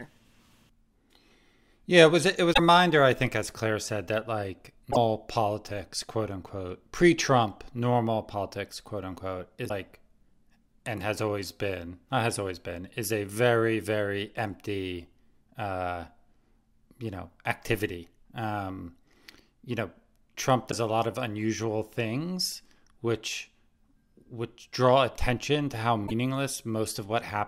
Yeah, it was it was reminder, I think, as Claire said, that like politics, quote unquote, pre-Trump normal politics, quote unquote, is like, and has always been, not has always been, is a very very empty, uh, you know, activity. Um, you know, Trump does a lot of unusual things, which which draw attention to how meaningless most of what